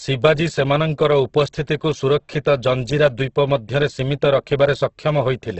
ଶିବାଜୀ ସେମାନଙ୍କର ଉପସ୍ଥିତିକୁ ସୁରକ୍ଷିତ ଜଞ୍ଜିରା ଦ୍ୱୀପ ମଧ୍ୟରେ ସୀମିତ ରଖିବାରେ ସକ୍ଷମ ହୋଇଥିଲେ ।